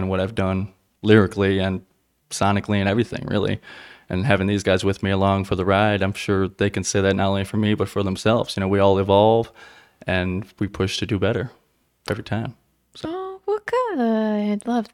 on what I've done lyrically and sonically and everything really. And having these guys with me along for the ride, I'm sure they can say that not only for me but for themselves. You know, we all evolve, and we push to do better every time. So. Oh, well, good. I love